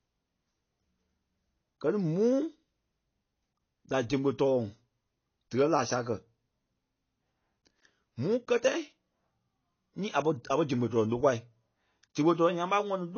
Gɛ ni mûu da zegbe-tɔrɔŋ dikɛ laa saa kɛ̀. Mûu kɛtɛi nyii a pɔri- a pɔri zegbe-tɔrɔŋ lókwa. Zegbe-tɔrɔŋ nyaŋ ɓa ŋɔni